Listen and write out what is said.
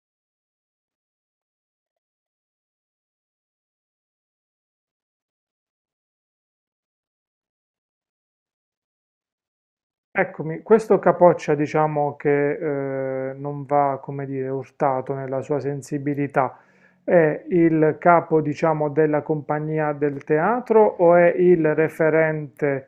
Eccomi, questo capoccia diciamo che eh, non va, come dire, urtato nella sua sensibilità, è il capo diciamo della compagnia del teatro o è il referente,